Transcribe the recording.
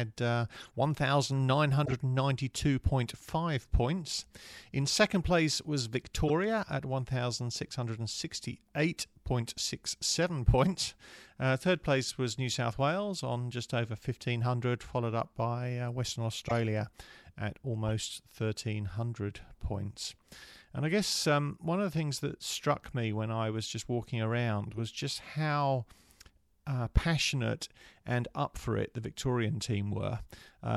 uh, 1,992.5 points. In second place was Victoria at 1,668 Point six seven points. Uh, third place was New South Wales on just over 1,500, followed up by uh, Western Australia at almost 1,300 points. And I guess um, one of the things that struck me when I was just walking around was just how uh, passionate and up for it the Victorian team were.